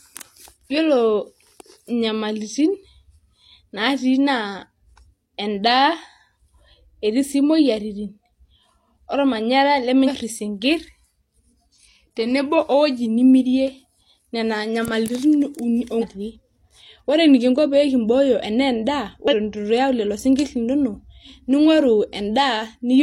Iyiolo inyamalitin natii naa endaa, eti sii imuyiaritin, ormanyarra lemenyor ising'ir tenebo we wuoji nimirie, nena nyamalitin naati. Ore enekinko pee kimbooyo ene ndaa eton itu iyau lelo sinkirr linono, ning'oru endaa niyolo